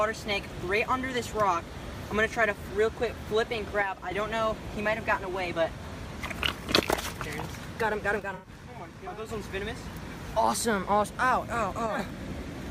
snake right under this rock. I'm gonna try to real quick flip and grab. I don't know, he might have gotten away, but. Got him, got him, got Come on, are those ones venomous? Awesome, awesome. Ow, ow, ow.